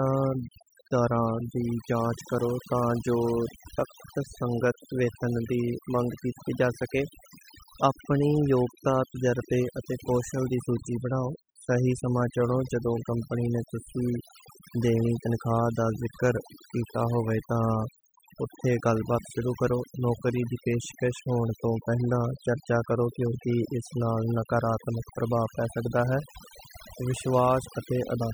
معیاراں دی جانچ کرو تاں جو تک سنگت وےتن دی مانگ کیتی جا سکے اپنی یوگتا تجربے اتے کوشل دی سوچی بناو صحیح سمہ چُنو جدو کمپنی نے تُہانوں دینی تنخواہ دا ذکر کیتا ہو وےتن اُتے گال بات شروع کرو نوکری دی پیشکش نوں ہون توں پہلاں چرچا کرو کیونکہ اس نال مثبت پربھاپ ہو سکدا ہے ہوشیاری تے ادب کرو